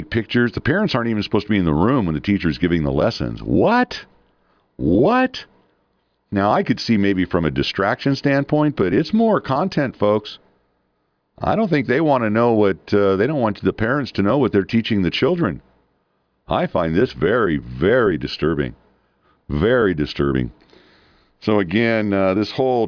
pictures. The parents aren't even supposed to be in the room when the teacher is giving the lessons. What? What? Now, I could see maybe from a distraction standpoint, but it's more content, folks. I don't think they want to know what, uh, they don't want the parents to know what they're teaching the children. I find this very, very disturbing. Very disturbing. So again, uh, this whole